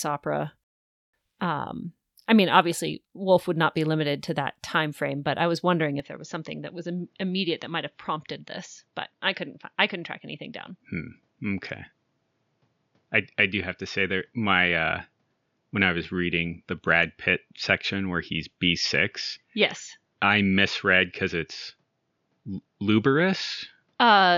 opera. Um, I mean, obviously, Wolfe would not be limited to that time frame, but I was wondering if there was something that was Im- immediate that might have prompted this, but I couldn't. I couldn't track anything down. Hmm. Okay. I I do have to say that my uh, when I was reading the Brad Pitt section where he's B six. Yes. I misread because it's l- Uh,